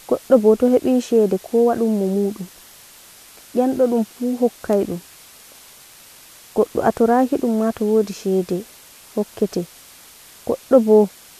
Goɗɗo bo to hebi shede kowa ɗum mo mudum yamɗo ɗum pu hokkai ɗum, goɗɗo a toraki dum ma tawodi shede hokkete goɗɗo bo